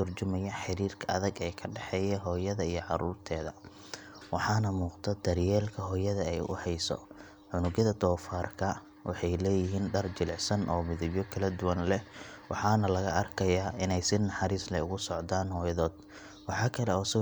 tarjumaya xiriirka adag ee ka dhexeeya hooyada iyo caruurteeda, waxaana muuqda daryeelka hooyada ee ay u hayso. Cunugyada doofaarka waxay leeyihiin dhar jilicsan oo midabyo kala duwan leh, waxaana laga arkayaa inay si naxariis leh ugu socdaan hooyadood. Waxaa kale oo